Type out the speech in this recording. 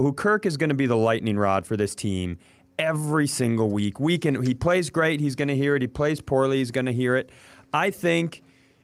who Kirk is going to be the lightning rod for this team every single week. Weekend he plays great, he's going to hear it. He plays poorly, he's going to hear it. I think